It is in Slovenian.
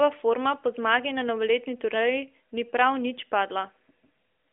forma po zmagi na novoletni turneji ni prav nič padla.